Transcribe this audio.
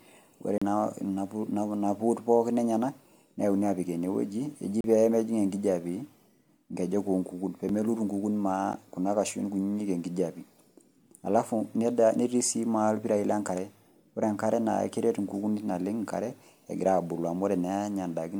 ore naa nena puut pookin enyanak neuni apik enewueji eji peemejing' enkijabe nkejek oonkukun peemelut inkukun maa kuna ashu nkunyinyi enkijape  halafu netii sii maa ilpirai le nkare. Ore enkare naa keret inkukui naleng' nkare egiraabulu amu ore naa enya ndaiki